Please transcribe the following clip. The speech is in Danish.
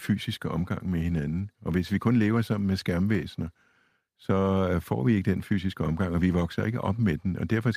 fysiske omgang med hinanden. Og hvis vi kun lever sammen med skærmvæsener, så øh, får vi ikke den fysiske omgang, og vi vokser ikke op med den. Og derfor